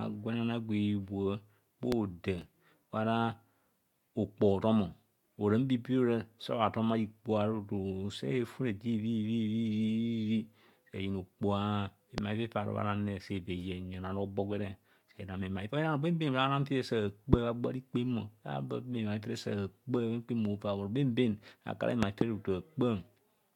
agwene. Gwe ebhoa bho odaa. Gweora okpoho hofffomo. Ora mbibiri ora. Sabho thomai ikpoho. Tutu tutu se efune ji ivivini. Se eyina okpoho a bhimai. Fe fara bhanang re sa eva. Eya onoo a robo gwere. Bhe enang. Bhimai fire o. Oyina bhanoo benben. Fa bhanang fiire sa akpa. Benben sa aka ku ara bhimai. Fim tu tu amasa akpa. But